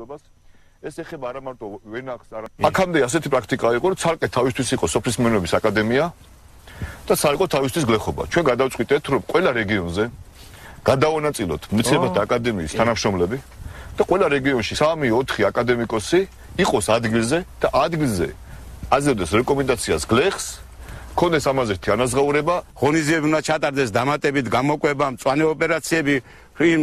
ეს ეხება არა მარტო ვენახს, არამედ აქამდე ასეთი პრაქტიკა იყო, რომ ცალკე თავისთვის იყო სოფლის მეურნეობის აკადემია, და საერთოდ იყო თავისთვის გლეხობა. ჩვენ გადავწყვიტეთ, რომ ყველა რეგიონზე გადავონაწილოთ მეცნიერებათა აკადემიის თანამშრომლები და ყველა რეგიონში 3-4 აკადემიკოსი იყოს ადგილზე და ადგილზე აზერდეს რეკომენდაციას გლეხს კონდეს ამაზე ანაზღაურება, ღონისძიებამდე ჩატარდეს დამატებით გამოკვება, მწვანე ოპერაციები, რიმ